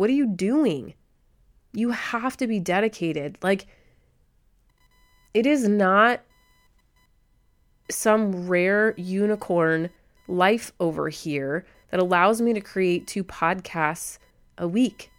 are you doing? You have to be dedicated. Like it is not some rare unicorn life over here that allows me to create two podcasts a week.